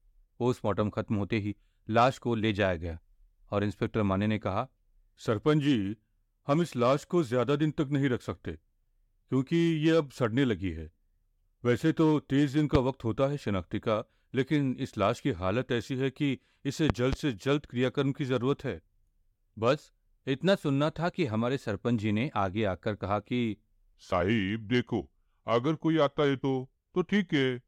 postmortem खत्म होते ही लाश को ले जाया गया और इंस्पेक्टर माने ने कहा सरपंच जी हम इस लाश को ज्यादा दिन तक नहीं रख सकते क्योंकि ये अब सड़ने लगी है वैसे तो तेईस दिन का वक्त होता है शनाख्ती का लेकिन इस लाश की हालत ऐसी है कि इसे जल्द से जल्द क्रियाकर्म की जरूरत है बस इतना सुनना था कि हमारे सरपंच जी ने आगे आकर कहा कि साहिब देखो अगर कोई आता है तो तो ठीक है